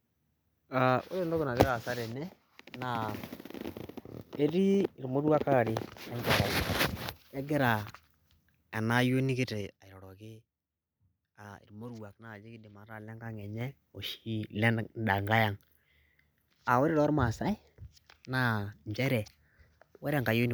Aa ore entoki nagira aasa tene naa etii irmoruak aare we nkerai, egira ena ayoni kiti airoroki aa irmoruak naaji kiidim ataa le nkang' enye oshi lenda nkae ang'. Aa ore tormaasai naa njere ore enkayioni